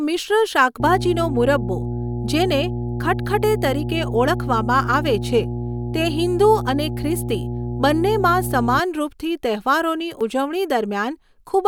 મિશ્ર શાકભાજીનો મુરબ્બો, જેને ખટખટે તરીકે ઓળખવામાં આવે છે, તે હિન્દુ અને ખ્રિસ્તી બંનેમાં સમાનરૂપથી તહેવારોની ઉજવણી દરમિયાન ખૂબ